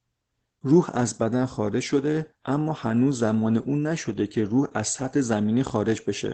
روح از بدن خارج شده اما هنوز زمان اون نشده که روح از سطح زمینی خارج بشه